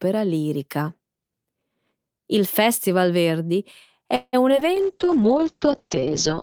lirica. Il Festival Verdi è un evento molto atteso